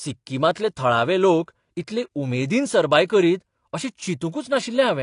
सिक्किमांतले थळावे लोक इतले उमेदीन सरबाय करीत अशें चिंतूंकच नाशिल्लें हावें.